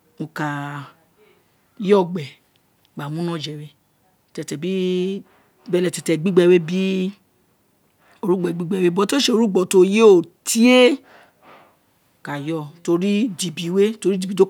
mo ka yo gbe gba mu ni oje beleti etie, bele tietie biri orugbo gbigbe but ee se orugbo ti ye o wa ka yoo teri idibi we o